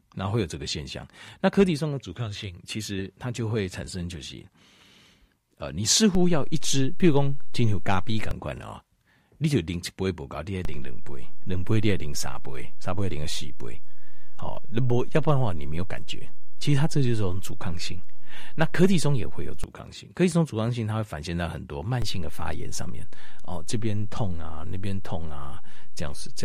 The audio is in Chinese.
然后会有这个现象。那可体松的阻抗性，其实它就会产生就是，呃，你似乎要一支，譬如讲，听有嘎逼感官了啊。你就拎一杯不够，你要拎两杯，两杯你要拎三杯，三杯拎个四杯，好，那不要不然的话你没有感觉。其实它这就是一种阻抗性，那抗体中也会有阻抗性，抗体中阻抗性它会反现在很多慢性的发炎上面，哦，这边痛啊，那边痛啊，这样是这